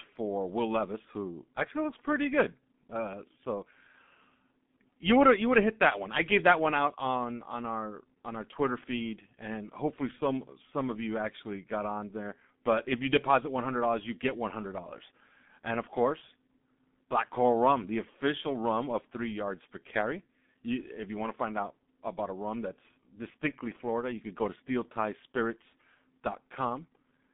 for Will Levis, who actually looks pretty good. Uh, so you would have you would have hit that one. I gave that one out on on our on our Twitter feed, and hopefully some some of you actually got on there. But if you deposit $100, you get $100. And of course, Black Coral Rum, the official rum of three yards per carry. You, if you want to find out about a rum that's distinctly Florida, you could go to steeltiespirits.com.